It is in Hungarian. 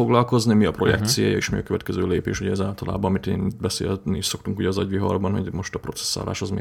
foglalkozni, mi a projekt uh-huh. célja, és mi a következő lépés, ugye ez általában, amit én beszélni is szoktunk ugye az agyviharban, hogy most a processzálás az miért